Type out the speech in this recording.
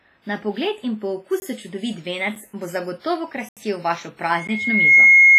Na pogled in po okusu čudovit venec bo zagotovo krasil vašo praznično mizo.